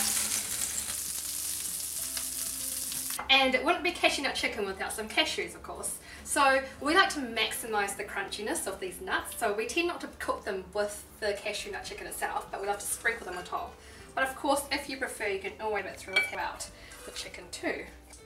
and it wouldn't be cashew nut chicken without some cashews of course. So we like to maximise the crunchiness of these nuts so we tend not to cook them with the cashew nut chicken itself but we love to sprinkle them on top. But of course if you prefer you can always have it throughout the chicken too.